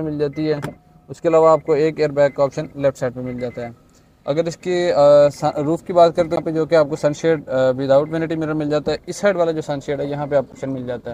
मिल जाती है उसके अलावा आपको एक एयर बैग का ऑप्शन लेफ्ट साइड पर मिल जाता है अगर इसके रूफ़ की बात करें तो पे जो कि आपको सनशेड विदाउट वेनेटी मिरर मिल जाता है इस साइड वाला जो सनशेड है यहाँ पे आपको ऑप्शन मिल जाता है